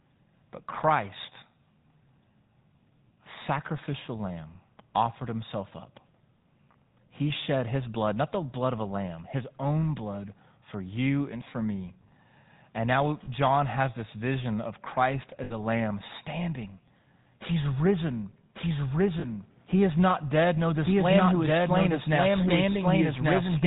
But Christ, sacrificial lamb, offered himself up. He shed his blood, not the blood of a lamb, his own blood for you and for me. And now John has this vision of Christ as a lamb standing He's risen. He is not dead. No, this lamb who is slain is now standing. He is risen. He